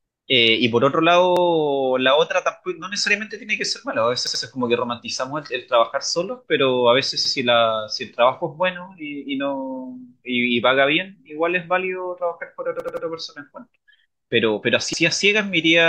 Eh, y por otro lado, la otra tampoco, no necesariamente tiene que ser mala, a veces como que romantizamos el, el trabajar solos, pero a veces si, la, si el trabajo es bueno y, y no y, y paga bien, igual es válido trabajar por otra persona en Pero, pero así a ciegas me iría,